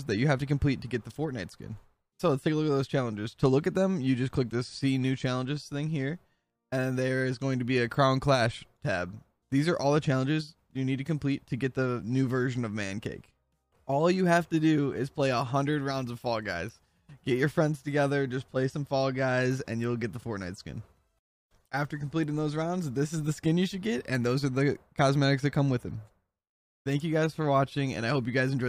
that you have to complete to get the Fortnite skin. So let's take a look at those challenges. To look at them, you just click this see new challenges thing here, and there is going to be a crown clash tab. These are all the challenges you need to complete to get the new version of Mancake. All you have to do is play 100 rounds of Fall Guys. Get your friends together, just play some Fall Guys, and you'll get the Fortnite skin. After completing those rounds, this is the skin you should get, and those are the cosmetics that come with them. Thank you guys for watching, and I hope you guys enjoyed